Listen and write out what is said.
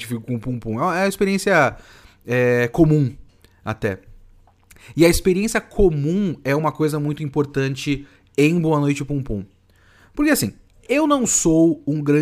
identifico com o Pum Pum. É uma é experiência é, comum até. E a experiência comum é uma coisa muito importante em Boa Noite Pum Pum. Porque assim, eu não sou um grande